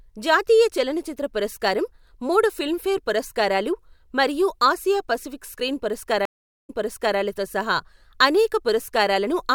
జాతీయ చలనచిత్ర పురస్కారం, మూడు ఫిల్మ్ఫేర్ పురస్కారాలు మరియు ఆసియా పసిఫిక్ స్క్రీన్ పురస్కారాలతో సహా అనేక పురస్కారాలను